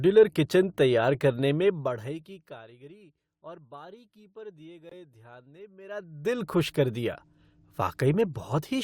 Kitchen तैयार करने में बढ़ई की कारीगरी और बारीकी पर दिए गए ध्यान ने मेरा दिल खुश कर दिया। वाकई में बहुत ही